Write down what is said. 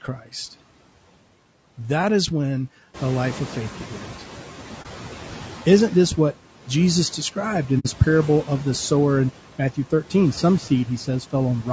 Christ. That is when the life of faith begins. Isn't this what Jesus described in his parable of the sower in Matthew 13? Some seed, he says, fell on